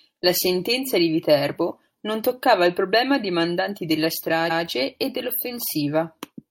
La sentenza di Viterbo non toccava il problema dei mandanti della strage e dell'offensiva.